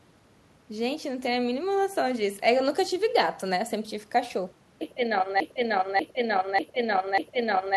Gente, não tenho a mínima noção disso. É, Eu nunca tive gato, né? Eu sempre tive cachorro. E Não, né?